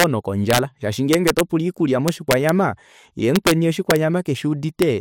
nokondjala shaashi ngenge otopoula oikulya moshikwanyamana yee mukweni oshikwanyama keshuudite